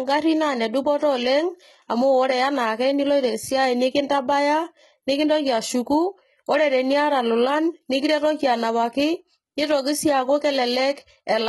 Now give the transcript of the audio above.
ingarrin naa inedupoto oleng amu ore enaake niloito esiai nikintabaya nikintoki ashuku ore teniata ilolan nikiretoki anapaki nitoki sii aaku kelelek